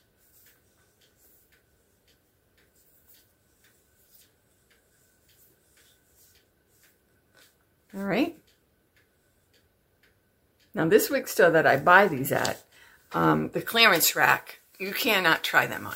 All right. Now this week store that I buy these at, um, the clearance rack, you cannot try them on.